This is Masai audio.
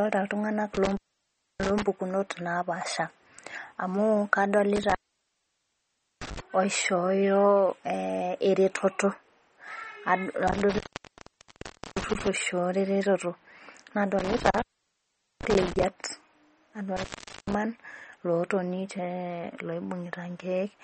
iltung'ana mpukunot naapasha amu kadolita loishoyo ereteto oishoyo eretoto nadolita leyiat nadolita irmaiman lootoni loibung'ita nkeek